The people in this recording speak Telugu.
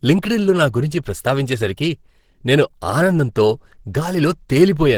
లింక్డ్ఇన్లో నా గురించి ప్రస్తావించేసరికి నేను ఆనందంతో గాలిలో తెలిపోయాను.